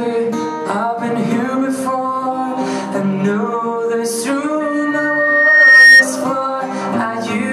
know